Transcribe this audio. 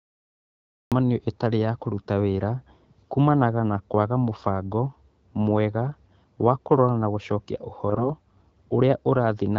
mĩcemanio ĩtarĩ ya kũruta wĩra kuumanaga na kwaga mũbango mwega wa kũrora na gũcokia ũhoro ũrĩa ũrathiĩ na